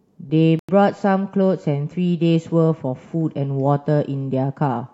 they brought some clothes and three days' worth of food and water in their car